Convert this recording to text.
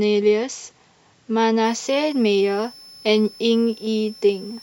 Cornelius Manasseh Meyer and Ying E Ding